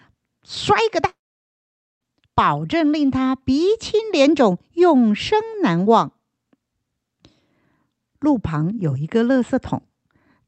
摔个大保证令他鼻青脸肿，永生难忘。路旁有一个垃圾桶，